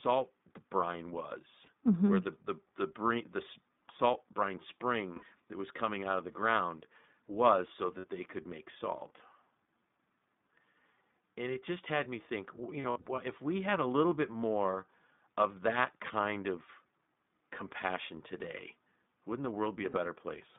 salt brine was, mm-hmm. where the the the, brine, the salt brine spring that was coming out of the ground was, so that they could make salt. And it just had me think, you know, if we had a little bit more of that kind of compassion today, wouldn't the world be a better place?